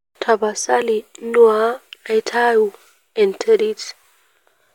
tapasali nuaa naitauu enterit